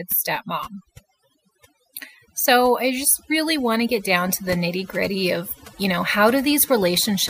stepmom. So I just really want to get down to the nitty gritty of you know, how do these relationships